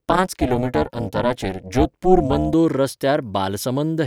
पांच किलोमीटर अंतराचेर जोधपूर मंदोर रस्त्यार बालसमंद